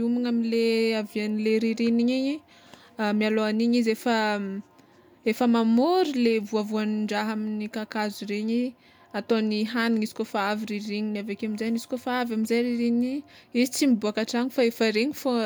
homagna amle hiavianle rirignina igny mialohan'igny izy efa efa mamory le voavoandraha amin'ny kakazo regny ataogny hagniny izy kôfa avy ririgniny aveke aminjegny izy koafa avy amizay ririgniny izy tsy miboaka an-tragno fa efa regny fôgna